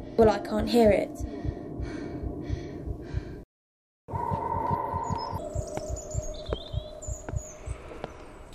I can't hear it.